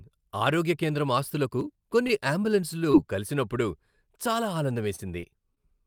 ఆరోగ్య కేంద్రం ఆస్తులకు కొన్ని అంబులెన్సులు కలిసినప్పుడు చాలా ఆనందమేసింది.